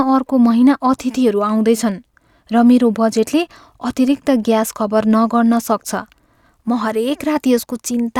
अर्को महिना अतिथिहरू आउँदैछन्, र मेरो बजेटले अतिरिक्त ग्यास कभर नगर्न सक्छ। म हरेक रात यसको चिन्ता